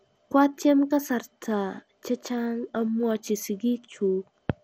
Kwatiem kasarta chehcang amwachi sigik chug